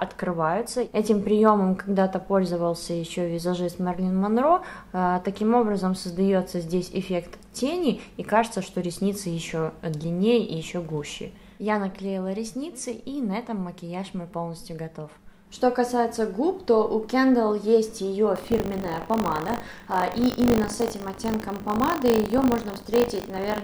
открываются. Этим приемом когда-то пользовался еще визажист Мерлин Монро, а, таким образом создается здесь эффект тени, и кажется, что ресницы еще длиннее и еще гуще. Я наклеила ресницы, и на этом макияж мой полностью готов. Что касается губ, то у Кендалл есть ее фирменная помада, а, и именно с этим оттенком помады ее можно встретить, наверное,